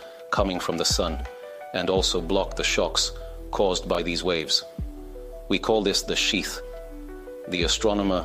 coming from the sun and also block the shocks caused by these waves. We call this the sheath. The astronomer